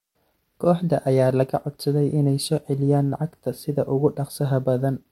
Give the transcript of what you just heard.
Kooxda ayaa laga codsaday inay soo celiyaan lacagta sida ugu dhaqsaha badan.